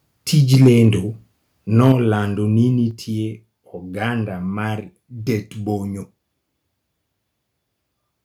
tij lendo nolando ni nitie oganda mar det-bonyo.